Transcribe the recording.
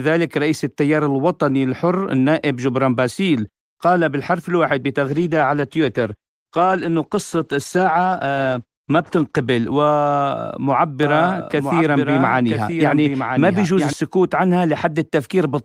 ذلك رئيس التيار الوطني الحر النائب جبران باسيل قال بالحرف الواحد بتغريدة على تويتر قال أنه قصة الساعة آه، ما بتنقبل ومعبرة كثيرا بمعانيها يعني ما بيجوز السكوت عنها لحد التفكير